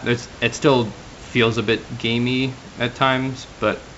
There's it still feels a bit gamey at times, but